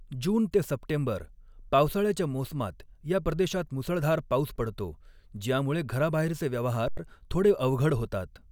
जून ते सप्टेंबर, पावसाळ्याच्या मोसमात या प्रदेशात मुसळधार पाऊस पडतो, ज्यामुळे घराबाहेरचे व्यवहार थोडे अवघड होतात.